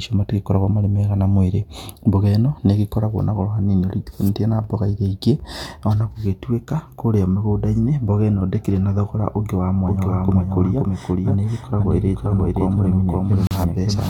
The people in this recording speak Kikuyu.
icio matikoragwo marĩ mega na mwĩrĩ ,mboga ĩno nĩ ĩgĩkoragwo na goro hanini ĩriganithĩtwo na mboga iria ingĩ ona gũgĩtũika kũrĩa mĩgũnda-inĩ mboga ĩno ndĩkĩrĩ na thogora ũngĩ wamwatha wakũmĩkũria na nĩ ĩgĩkoragwo ĩrĩ njenga nĩgũkorwo mũrĩmĩ nĩ akĩonaga mbeca